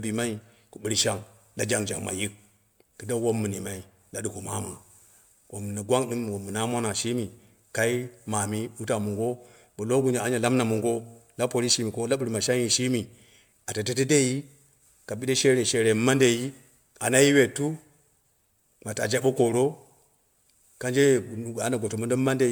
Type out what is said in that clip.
ɓiyema ku birshang dai la jgnjang ma yik kɨda wom min yimai la duko mamu. Wom gwangenɨ na mona ɗɨm shimi kai mami wutau mongo, bo lowo gunjo ana lammɨna mongo ko la a porii shimi ko la biri ma shimi a tato tan dei? Ka bɨde sherei sher eri mandeu? Ana yiwettu ma ta jaɓe koro kangre ana ko goto mondo mɨ mande